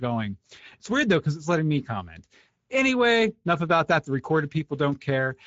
going. It's weird though because it's letting me comment. Anyway, enough about that. The recorded people don't care.